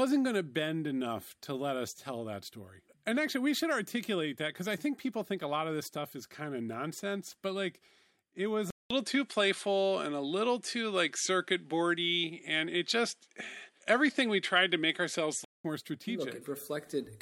wasn't going to bend enough to let us tell that story. And actually, we should articulate that because I think people think a lot of this stuff is kind of nonsense, but like it was a little too playful and a little too like circuit boardy. And it just everything we tried to make ourselves look more strategic. Look, it reflected